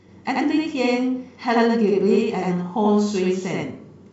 Anthony Then Helen Gilbey and Hon Sui Sen